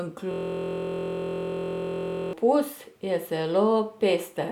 opus je zelo pester.